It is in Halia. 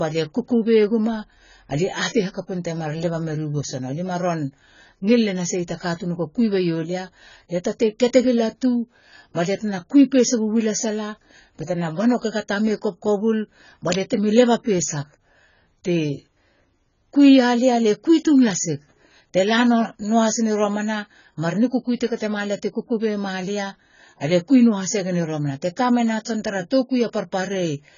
balia te kukubei guma alie atei hakapen te mar leba mei a wesono. ali maron ngil len hasegi ta katun tegi mi ron kui beio lia. lia tatei kete gi latu balia tena kui pesa gawelasala. ba lia tena banoko ga tama kobkobul ti mi leba pesa ti kuia lia lie kui tun lasi. te lanua hasini romana ni kukui manasa ti kukubei ma lia. alis kwi no hasegen i romana. te kamena tson tar a tokui par pare,